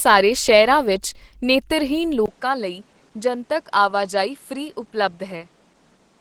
ਸਾਰੇ ਸ਼ਹਿਰਾਂ ਵਿੱਚ ਨੇਤਰਹੀਣ ਲੋਕਾਂ ਲਈ ਜਨਤਕ ਆਵਾਜਾਈ ਫ੍ਰੀ ਉਪਲਬਧ ਹੈ।